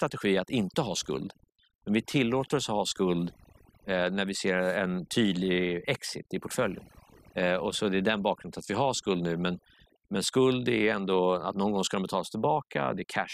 strategi är att inte ha skuld. Men vi tillåter oss att ha skuld när vi ser en tydlig exit i portföljen. Och så är det den bakgrunden att vi har skuld nu men, men skuld är ändå att någon gång ska de betalas tillbaka, det är cash